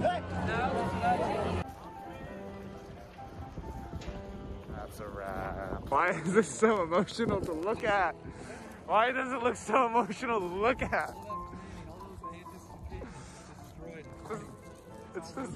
a wrap. Why is this so emotional to look at? Why does it look so emotional to look at? It's just,